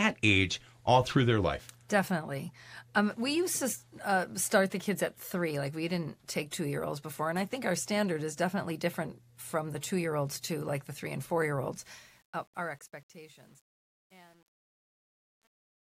that age all through their life. Definitely. Um, we used to uh, start the kids at three. Like we didn't take two year olds before, and I think our standard is definitely different from the two year olds to like the three and four year olds. Uh, our expectations, and a three year